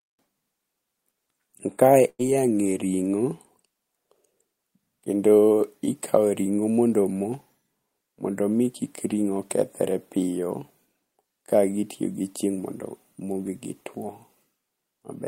Kae iyang'e ring'o kendo ikawe ring'o mondo omo, mondo mi kik ring'o kethre piyo ka gitiyo gi chieng' mondo mogi gitwo maber.